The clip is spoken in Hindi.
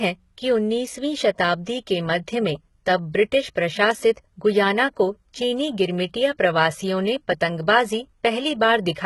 हैं कि उन्नीसवीं शताब्दी के मध्य में तब ब्रिटिश प्रशासित गुयाना को चीनी गिरमिटिया प्रवासियों ने पतंगबाजी पहली बार